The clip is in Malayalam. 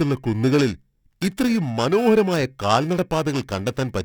കുന്നുകളിൽ ഇത്രയും മനോഹരമായ കാൽനട പാതകൾ കണ്ടെത്താൻ